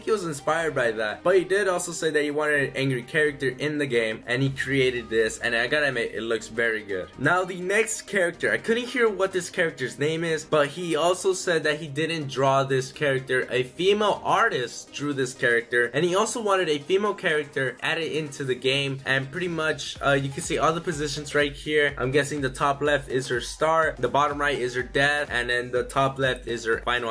he was inspired by that, but he did also say that he wanted an angry character character in the game and he created this and I gotta admit it looks very good. Now the next character, I couldn't hear what this character's name is but he also said that he didn't draw this character. A female artist drew this character and he also wanted a female character added into the game and pretty much uh, you can see all the positions right here. I'm guessing the top left is her start, the bottom right is her death and then the top left is her final